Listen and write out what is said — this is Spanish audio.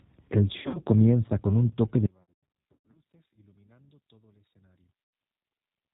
El show comienza con un toque de banda, con luces iluminando todo el escenario.